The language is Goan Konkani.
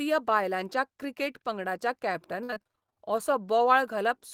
बायलांच्या क्रिकेट पंगडाच्या कॅप्टनान असो बोवाळ घालप